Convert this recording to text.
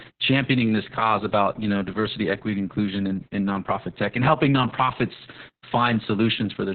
championing this cause about you know diversity equity inclusion in, in nonprofit tech and helping nonprofits find solutions for their